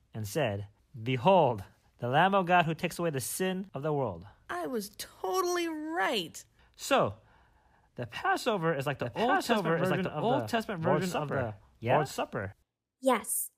and said, Behold, the Lamb of God who takes away the sin of the world. I was totally right. So, the Passover is like the Old Testament version of the Lord's Supper, yeah? Yes,